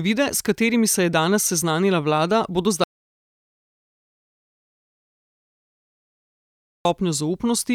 s katerimi se je danes seznanila vlada, bodo zdaj stopnjo zaupnosti